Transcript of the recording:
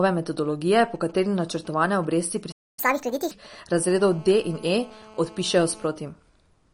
nove metodologije, po kateri načrtovane obresti pri slabih kreditih, razredov D in E, odpišejo sproti.